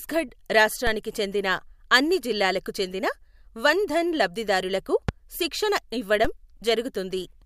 చత్తీసఘడ్ రాష్ట్రానికి చెందిన అన్ని జిల్లాలకు చెందిన వన్ ధన్ లబ్ధిదారులకు శిక్షణఇవ్వడం జరుగుతుంది.